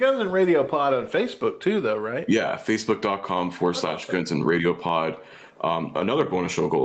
Guns and Radio Pod on Facebook too, though, right? Yeah, facebook.com forward slash Guns and Radio Pod. Um, another bonus show goal